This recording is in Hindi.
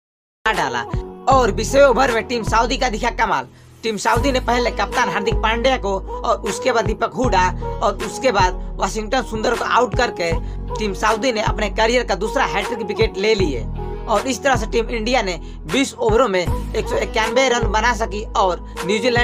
बना डाला और विश्व ओवर में टीम सऊदी का दिखा कमाल टीम सऊदी ने पहले कप्तान हार्दिक पांड्या को और उसके बाद दीपक हुडा और उसके बाद वाशिंगटन सुंदर को आउट करके टीम सऊदी ने अपने करियर का दूसरा हैट्रिक विकेट ले लिए और इस तरह से टीम इंडिया ने 20 ओवरों में एक सौ रन बना सकी और न्यूजीलैंड